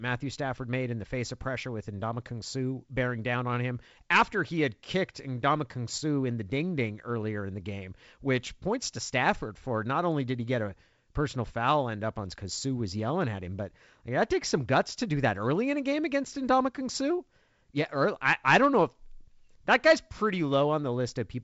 Matthew Stafford made in the face of pressure with Ndamukong Suh bearing down on him after he had kicked Ndamukong Suh in the ding ding earlier in the game, which points to Stafford for not only did he get a personal foul end up on because Suh was yelling at him, but like, that takes some guts to do that early in a game against Ndamukong Suh. Yeah, early, I, I don't know if that guy's pretty low on the list of people